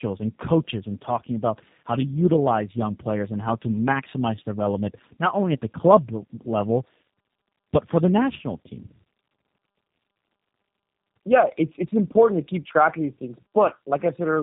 and coaches and talking about how to utilize young players and how to maximize development not only at the club level but for the national team yeah, it's it's important to keep track of these things. But like I said earlier,